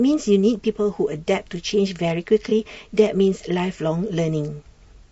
means you need people who adapt to change very quickly that means lifelong learning